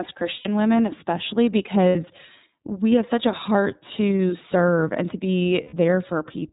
as Christian women, especially because we have such a heart to serve and to be there for